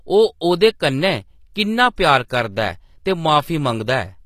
ओह्‌‌ ओह्‌‌‌दे कन्नै किन्ना प्यार करदा ऐ ते माफी मंगदा ऐ